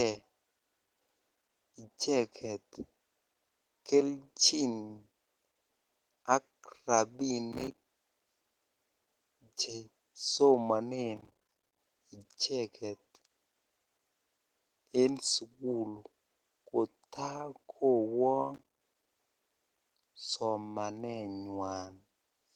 icheket kelchin ak rabinik chesomonen icheket en sukul kotakowong somanenwan